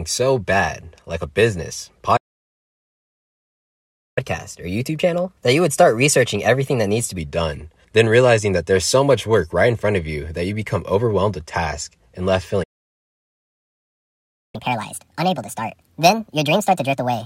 so bad, like a business, podcast, or YouTube channel, that you would start researching everything that needs to be done, then realizing that there's so much work right in front of you that you become overwhelmed with task and left feeling paralyzed, unable to start? Then your dreams start to drift away